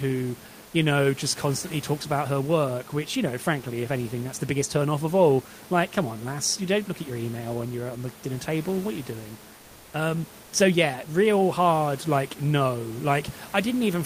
who, you know, just constantly talks about her work, which, you know, frankly, if anything, that's the biggest turn off of all. Like, come on, lass, you don't look at your email when you're on the dinner table. What are you doing? Um, so yeah, real hard, like, no. Like, I didn't even